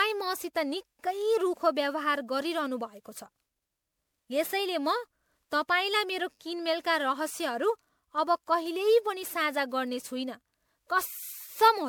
मसित निकै रूखो व्यवहार गरिरहनु भएको छ यसैले म तपाईँलाई मेरो किनमेलका रहस्यहरू अब कहिल्यै पनि साझा गर्ने छुइन, कस्सम